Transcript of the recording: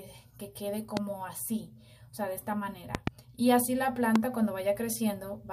que quede como así, o sea, de esta manera. Y así la planta cuando vaya creciendo va